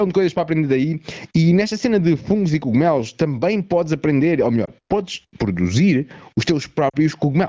de coisas para aprender daí, e nesta cena de fungos e cogumelos também podes aprender, ou melhor, podes produzir os teus próprios cogumelos.